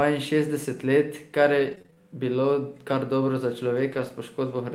dvainšestdeset let, kar je bilo kar dobro za človeka s poškodbo